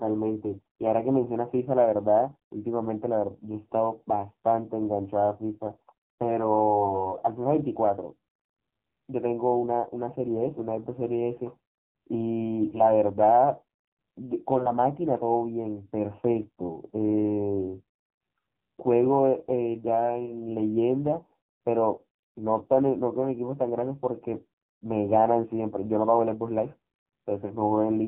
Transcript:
totalmente. Y ahora que mencionas FIFA, la verdad, últimamente la verdad, yo he estado bastante enganchado a FIFA, pero al FIFA veinticuatro Yo tengo una, una serie S, una Xbox serie S, y la verdad, yo- con máquina todo bien, perfecto. Eh, juego eh, eh, ya en leyenda, pero no, tan, no con equipos tan grandes porque me ganan siempre. Yo no pago el Xbox Live, entonces no juego en